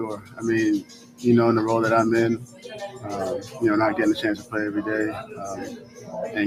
Sure. I mean, you know, in the role that I'm in, you know, not getting a chance to play every day um, and